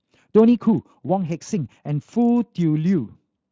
Tony Khoo Wong Heck Sing and Foo Tui Liew